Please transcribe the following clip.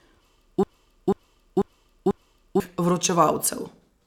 vročevalcev.